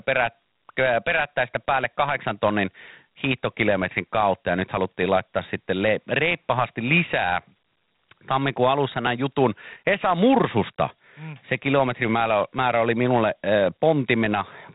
perät, perättäistä päälle kahdeksan tonnin hiihtokilometrin kautta ja nyt haluttiin laittaa sitten reippahasti lisää tammikuun alussa näin jutun Esa Mursusta. Mm. Se kilometrimäärä oli minulle pontimena,